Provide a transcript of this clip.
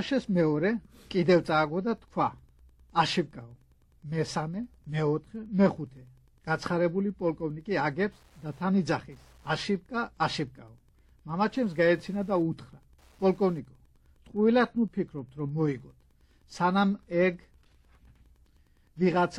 მეორე, კიდევ წააგო და თქვა: აშიბკაო, მესამე, მეოთხე, მეხუთე. გაცხარებული პოლკოვნიკი აგებს და თან იძახის: აშიბკა, აშიბკაო. მამაჩემს გაეცინა და უთხრა: პოლკოვნიკო, ყველათ ნუ ფიქრობთ რომ მოიგოთ. სანამ ეგ ვიღაც